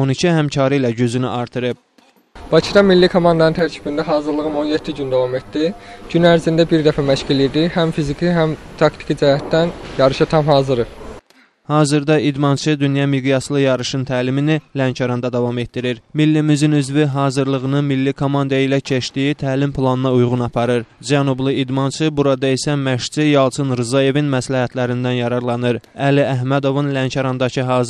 12 həmkarı ilə gücünü artırıb. Bakıda milli komandanın tərkibində hazırlığım 17 gün davam etdi. Gün ərzində bir dəfə məşq eləyirdik. Həm fiziki, həm taktiki cəhətdən yarışa tam hazırıq. Hazırda idmançı dünya miqyaslı yarışın təlimini Lənkəranda davam etdirir. Millimizin üzvü hazırlığını milli komanda ilə keçdiyi təlim planına uyğun aparır. Cənublu idmançı burada isə məşqçi Yalçın Rızayevin məsləhətlərindən yararlanır. Əli Əhmədovun Lənkərandakı